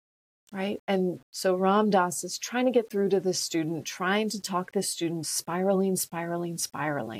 Right. And so Ram Dass is trying to get through to this student, trying to talk this student just spiraling, spiraling, spiraling.